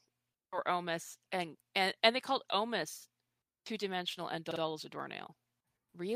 or Omis, and and and they called Omis two dimensional and dull as a doornail.